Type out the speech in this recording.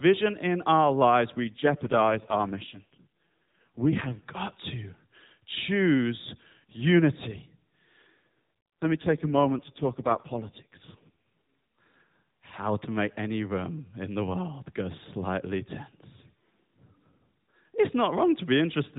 division in our lives, we jeopardize our mission. We have got to choose unity. Let me take a moment to talk about politics how to make any room in the world go slightly tense. It's not wrong to be interested